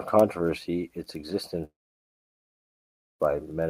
of controversy, its existence by the Menem